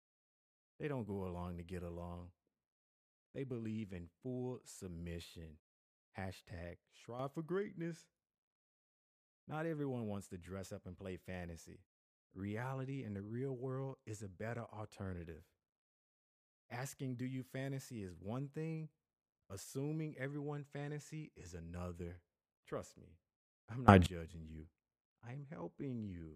they don't go along to get along. They believe in full submission. Hashtag strive for greatness. Not everyone wants to dress up and play fantasy. Reality in the real world is a better alternative. Asking, do you fantasy is one thing, assuming everyone fantasy is another. Trust me, I'm not judging you, I'm helping you.